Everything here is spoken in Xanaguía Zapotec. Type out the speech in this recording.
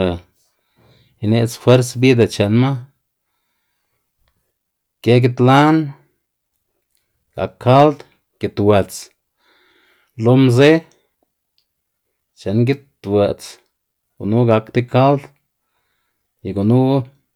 ine'dz fers bida chenma kë gitlan gak kald, gitwëts, lo mze chen gitwëts gunu gak ti kald y gunu